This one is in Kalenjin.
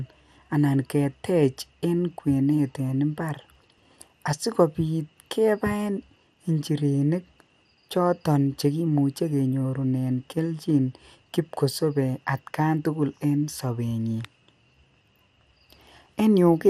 anan keteech en kwenet ab mbar asikobiit kebaen injerenik asikobiit kenyoruunen keljiin kipko sabei at Gaan tugul en sabeet nyiin ,en Yuu